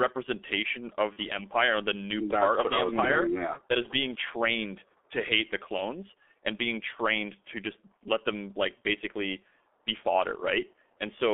representation of the Empire, the new That's part of the Empire yeah. that is being trained to hate the clones and being trained to just let them like basically be fodder, right? And so